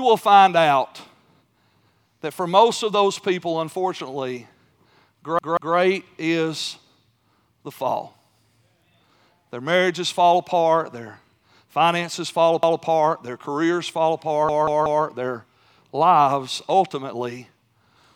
will find out that for most of those people, unfortunately, great is the fall. Their marriages fall apart, their finances fall apart, their careers fall apart, their lives ultimately